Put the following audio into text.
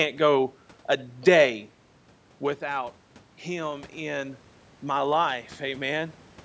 go a day without him in my life. Amen.